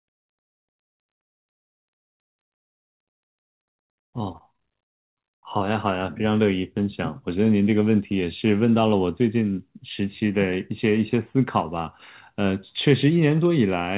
哦，好呀好呀，非常乐意分享。我觉得您这个问题也是问到了我最近时期的一些一些思考吧。呃，确实一年多以来，